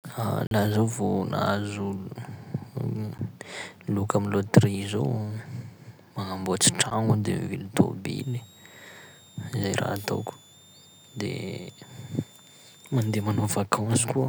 Laha zaho vao nahazo loka am' lôteria zao: magnamboatsy tragno aho de mivily tômbily, zay raha ataoko; de mandeha manao vacance koa.